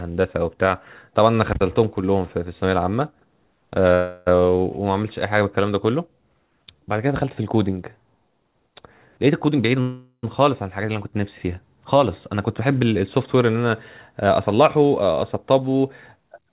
هندسة وبتاع طبعا انا خذلتهم كلهم في في الثانوية العامة آه، وما عملتش اي حاجه من الكلام ده كله بعد كده دخلت في الكودينج لقيت الكودينج بعيدا خالص عن الحاجات اللي انا كنت نفسي فيها خالص انا كنت بحب السوفت وير ان انا آه، اصلحه آه، اسطبه